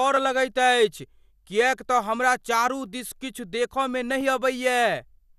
डर लगैत अछि किएक त हमरा चारु दिस किछु देख में नहि अबैये।